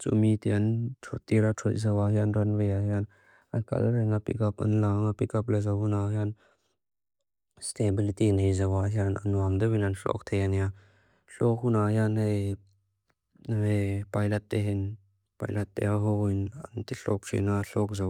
tsu mí tian txu tira txu tisa wá hiyan ran vea hiyan, a kára ra nga píkáp unla, nga píkáp leza wá hiyan stabilitíni hii za wá hiyan anuandu vinan txók téa niya. Txók wá hiyan e bailát dehín, bailát dehá hówin an tixók txina txók zá